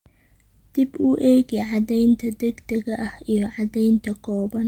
Dib u eegis caddaynta degdega ah iyo caddayn kooban,